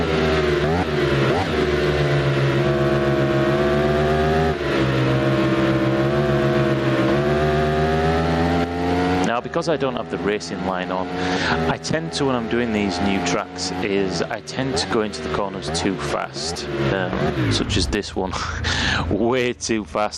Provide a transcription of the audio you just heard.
Now because I don't have the racing line on, I tend to, when I'm doing these new tracks, is I tend to go into the corners too fast. Um, such as this one, way too fast.